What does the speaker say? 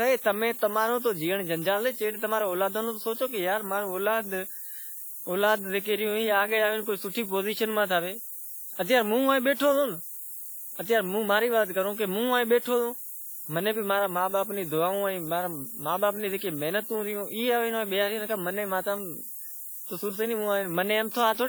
ٹھئے تمارو زیئنڑ جنجال سے تمارے اولاد نوں تو سوچو کہ ماں رو اولاد آگے ریو تتو سوٹھی پوزیشن ماتھے جائے۔ موں بیٹھو سو تو ماں رے ما با ری دعائیں سیں ہوں لکھے رہاں بھنڑل ناں ہوئاں تو